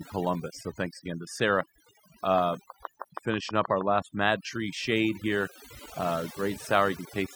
Columbus. So thanks again to Sarah. Uh, finishing up our last MadTree Shade here. Uh, great sour. You can taste.